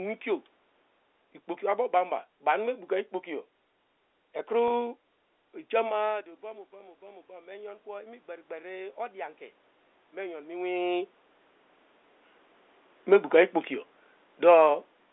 inwikio ikpoki abom banba beru ebuku ikpokiyo nu ojama a obam obam obam me nyokwo igbeni gberi odianke me nyon ma ineni mebuka ikpokiyo do